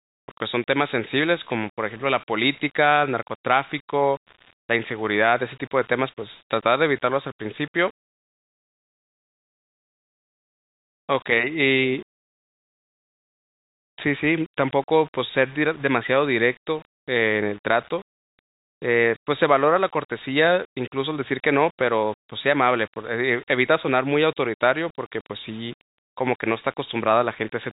porque son temas sensibles, como por ejemplo la política, el narcotráfico, la inseguridad, ese tipo de temas, pues tratar de evitarlos al principio. Ok, y sí, sí, tampoco pues ser dir- demasiado directo eh, en el trato. Eh, pues se valora la cortesía, incluso el decir que no, pero pues sea amable, por- eh, evita sonar muy autoritario porque pues sí, como que no está acostumbrada la gente a ese